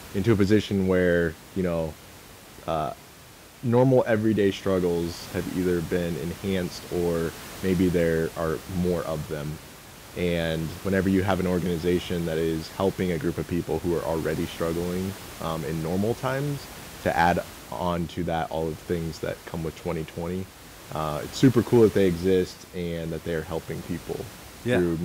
into a position where you know uh, normal everyday struggles have either been enhanced or maybe there are more of them. And whenever you have an organization that is helping a group of people who are already struggling um, in normal times to add on to that all of things that come with 2020, uh, it's super cool that they exist and that they're helping people yeah. through